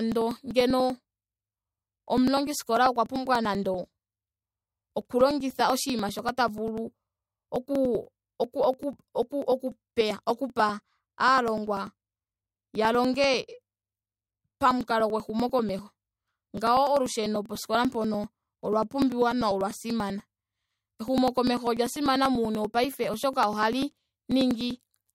ando ngeno omulongiskola okwa pumbwa nando oku longiha oshinima shoka ta vulu oku- oku- oku pay- okupa aalongwa ya longe pamukalo gwehumokomeho. Ngawo olusheno poskola mpono olwa pumbiwa nolwa simana. Ehumokomeho olya simana muuyuni wopaife oshoka ohali ningi